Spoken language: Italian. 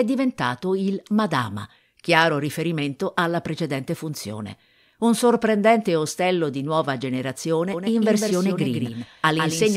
diventato il Madama, chiaro riferimento alla precedente funzione. Un sorprendente ostello di nuova generazione in versione green, all'insegna